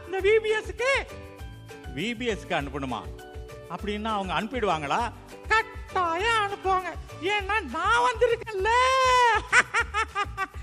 இந்த விபிஎஸ்க்கு விபிஎஸ்க்கு அனுப்பணுமா அப்படின்னா அவங்க அனுப்பிடுவாங்களா கட்டாயம் அனுப்புவாங்க ஏன்னா நான் வந்திருக்கேன்ல